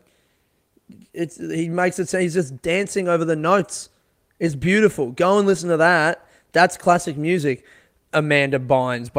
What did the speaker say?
it's he makes it sound he's just dancing over the notes. It's beautiful. Go and listen to that. That's classic music. Amanda Bynes